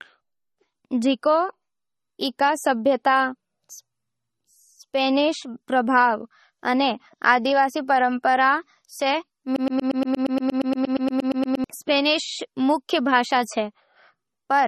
जिको इंका सभ्यता, स्पेनिश प्रभाव अने आदिवासी परंपरावां रो स्पेनिश मुख्य भाषा होवे, पर